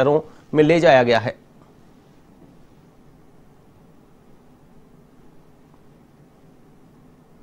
शहरों में ले जाया गया है